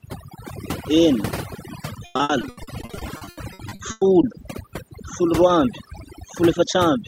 eny, valo, folo, folo roa amby, folo efatr'amby,